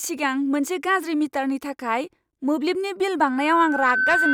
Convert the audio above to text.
सिगां मोनसे गाज्रि मिटारनि थाखाय मोब्लिबनि बिल बांनायाव आं रागा